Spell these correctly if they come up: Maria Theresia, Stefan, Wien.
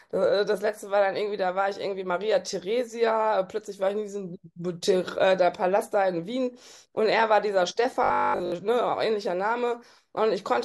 äh, das letzte war dann irgendwie, da war ich irgendwie Maria Theresia, äh, plötzlich war ich in diesem Bu- Ter- äh, der Palast da in Wien und er war dieser Stefan, also ne, auch ähnlicher Name. Und ich konnte